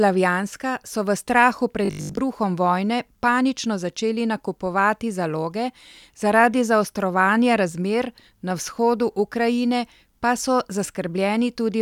Slavjanska so v strahu pred izbruhom vojne panično začeli nakupovati zaloge, zaradi zaostrovanja razmer na vzhodu Ukrajine pa so zaskrbljeni tudi